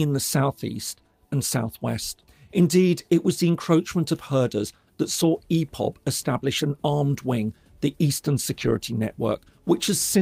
in the southeast and southwest. Indeed, it was the encroachment of herders that saw IPOB establish an armed wing, the Eastern Security Network, which has